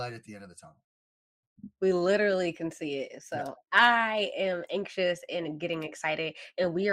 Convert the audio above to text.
light at the end of the tunnel we literally can see it so yeah. i am anxious and getting excited and we are